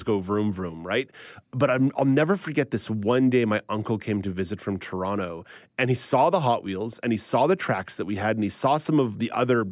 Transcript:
go vroom vroom, right? But i will never forget this one day my uncle came to visit from Toronto and he saw the Hot Wheels and he saw the tracks that we had and he saw some of the other